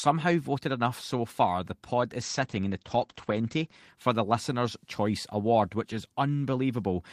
somehow voted enough so far. The pod is sitting in the top 20 for the Listener's Choice Award, which is unbelievable.